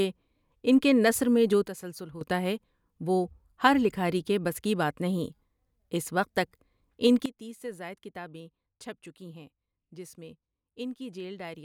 کہ انکے نثر میں جو تسلسل ہوتا ھے وہ ھر لکھاری کے بس کی بات نھیں اس وقت تک انکی تیس سے زاٸد کتابیں چھپ چکی ھی جس میں انکی جیل ڈاٸریاں